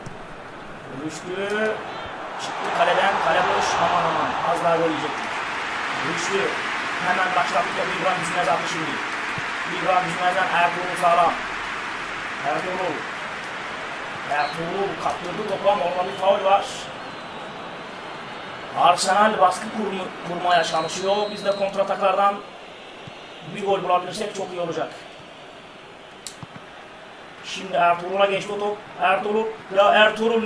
Güçlü çıktı kaleden. Kale boş. Aman aman. Az daha gol yiyecektik. Güçlü. Hemen başlattık ya İbrahim Zümer'den attı şimdi. İbrahim Zümer'den Ertuğrul sağlam. Ertuğrul. Ertuğrul kaptırdı topu ama orada bir faul var. Arsenal baskı kurma, kurmaya çalışıyor. Biz de kontrataklardan bir gol bulabilirsek çok iyi olacak. Şimdi Ertuğrul'a geçti o top. Ertuğrul. Ya Ertuğrul